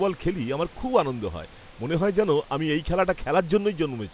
খেলি, আমার খুব আনন্দ হয়। মনে হয় যেন আমি এই খেলাটা খেলার জন্যই জন্মেছি।